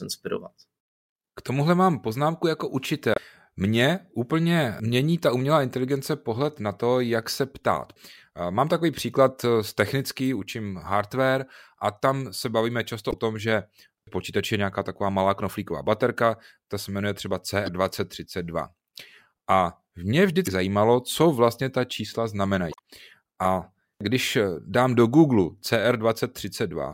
inspirovat. K tomuhle mám poznámku jako učitel. Mně úplně mění ta umělá inteligence pohled na to, jak se ptát. Mám takový příklad eh, z technický, učím hardware a tam se bavíme často tom, že počítač je nějaká taková malá knoflíková baterka, ta se jmenuje třeba CR2032. A mě vždycky zajímalo, co vlastně ta čísla znamenají. A když eh, dám do Google CR2032,